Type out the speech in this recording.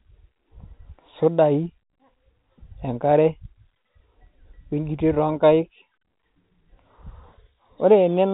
sudai, enkare, o enjutet oonkaik ore ene